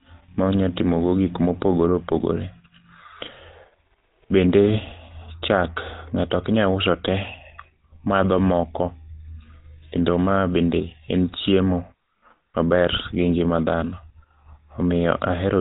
maonya timogo gikma opogore opogore, bende chak ng'ato oknyauso te, madho moko kendo ma bende en chiemo maber gi ngima dhano, omiyo ahero